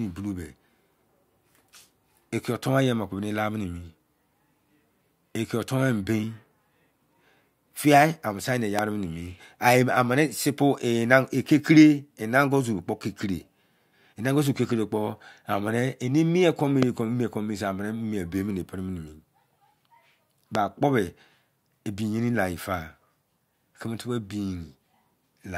bulu beh ekiyo tua zaye tce lamene ekiyo faa bin, fia ene send yani were mi ene sikpo ekedce re eni angozu kpo kekere eni angozu kekere tipo emi keme ye sei mie bia pene-mene, meakpo beh ebie yeria layefa tcenu tubo ebiyerin